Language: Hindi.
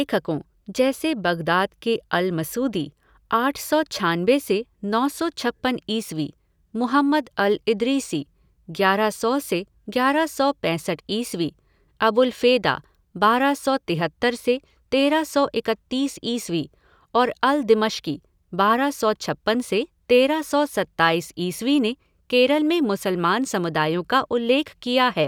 लेखकों, जैसे बग़दाद के अल मसूदी, आठ सौ छानबे से नौ सौ छप्पन ईस्वी, मुहम्मद अल इदरीसी, ग्यारह सौ से ग्यारह सौ पैंसठ ईस्वी, अबुलफ़ेदा, बारह सौ तिहत्तर से तेरह सौ इकतीस ईस्वी और अल दिमश्की, बारह सौ छप्पन से तेरह सौ सत्ताईस ईस्वी ने केरल में मुसलमान समुदायों का उल्लेख किया है।